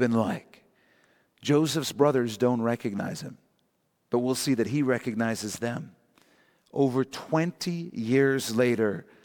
been like. Joseph's brothers don't recognize him, but we'll see that he recognizes them. Over 20 years later,